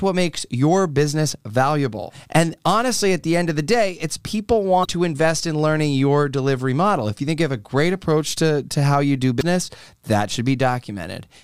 what makes your business valuable. And honestly, at the end of the day, it's people wanting to invest in learning your delivery model. If you think you have a great approach to, to how you do business, that should be documented.